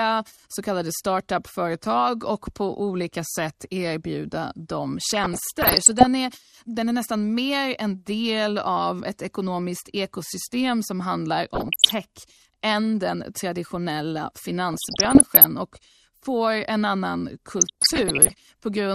så kallade startup-företag och på olika sätt erbjuda dem tjänster. Så den är, den är nästan mer en del av ett ekonomiskt ekosystem som handlar om tech än den traditionella finansbranschen. Och får en annan kultur på grund